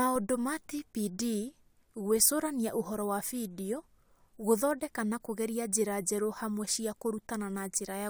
Maũndũ ma TPD: Gwĩcũrania ũhoro wa vidio, gũthondeka na kũgeria njĩra njerũ hamwe cia kũrutana na njĩra ya